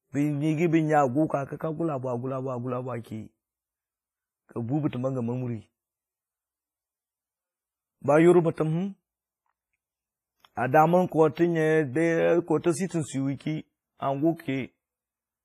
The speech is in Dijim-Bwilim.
bə yɨggi gʊ ba gʊlla bwa gulla bwa gulla bwa ki ba bʊʊ bətam ba gəm a muri. Ba yʊr bəttam həm, a damən koofə nyə kootə sʊtən sʊwi ki,